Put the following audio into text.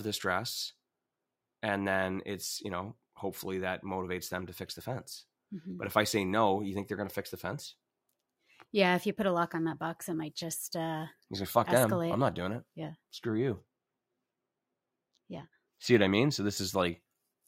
the stress, and then it's you know hopefully that motivates them to fix the fence. Mm-hmm. But if I say no, you think they're going to fix the fence? Yeah, if you put a lock on that box, it might just uh He's like, fuck escalate. them. I'm not doing it. Yeah. Screw you. Yeah. See what I mean? So this is like